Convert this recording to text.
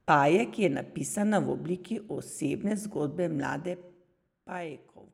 Pajek je napisana v obliki osebne zgodbe mlade pajkovke.